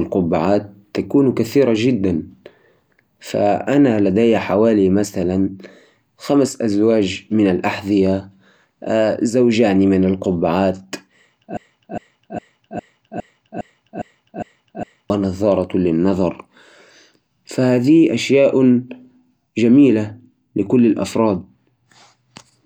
زوج له استخدامه عندي تقريبا ثلاث قبعات أحب أستخدمها في الاوقات الحارة أما كل شي عندي له طابع خاص ويعكس ذوقي